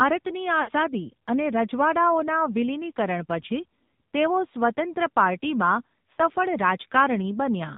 ભારતની આઝાદી અને રજવાડાંઓના વિલીનીકરણ પછી, તેઓ 'સ્વતંત્ર પાર્ટી'માં સફળ રાજકારણી બન્યાં.